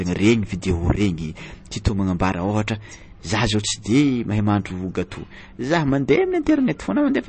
regny vidéo regny, tuto magnambara ôhatra za zao tsy de mahay mahandro gâteau, za mandeha amin'ny internet fao na mandeha